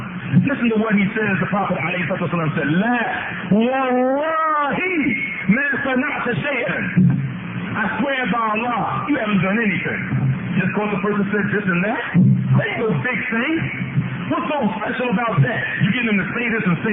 Listen to what he says, the Prophet ﷺ said, لا والله ما صنعت شيئا I swear by Allah, you haven't done anything. Just because the person said this and that, that ain't no big thing. What's so special about that? You get them to say this and say